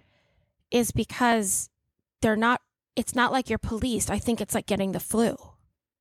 is because they're not, it's not like you're policed. I think it's like getting the flu.